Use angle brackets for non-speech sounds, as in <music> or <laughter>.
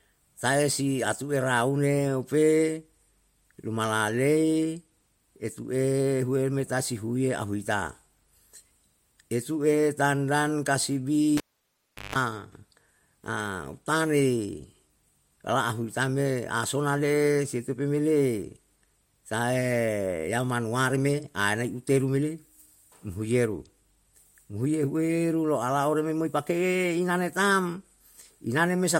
Tae si atue raune upe luma laelei etue hue me ta si huiye ahuita, etu'e tandan kasibi, asona <hesitation> utane, rala ahuitam me asona le'e se tepe le'e, sae yamanuari me nai uteru me le, umpuhuiyeru. Wuhui yehu'e ru ala'o re em rei moipake inane tam inane sa